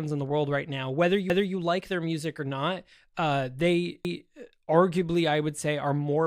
in the world right now. Whether you like their music or not, uh, they arguably, I would say, are more